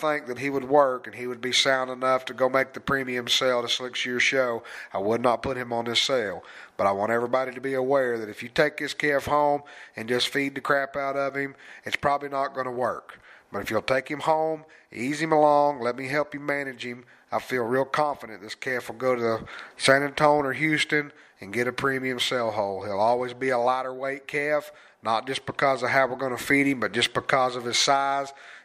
think that he would work and he would be sound enough to go make the premium sale to Slick Shear Show, I would not put him on this sale. But I want everybody to be aware that if you take this calf home and just feed the crap out of him, it's probably not going to work. But if you'll take him home, ease him along, let me help you manage him, I feel real confident this calf will go to San Antonio or Houston and get a premium sell hole. He'll always be a lighter weight calf, not just because of how we're going to feed him, but just because of his size